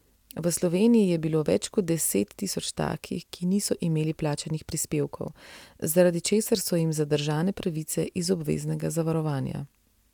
V Sloveniji je bilo več kot deset tisoč takih, ki niso imeli plačanih prispevkov, zaradi česar so jim zadržane pravice iz obveznega zavarovanja.